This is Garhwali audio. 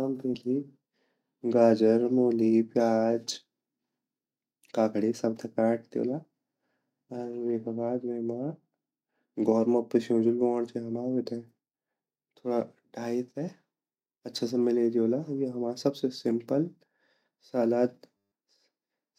हम गाजर मूली प्याज़ सब काट द्योंदा अर वेगा बाद वेमा घोर मु पिस्युं लवोंड जु ची वेते थोड़ा ढाई ते अच्छे से मिले दयोला यु हमा सबसे सिंपल सलाद